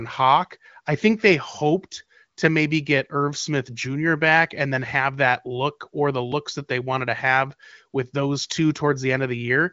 and Hock. I think they hoped to maybe get Irv Smith Jr. back and then have that look or the looks that they wanted to have with those two towards the end of the year.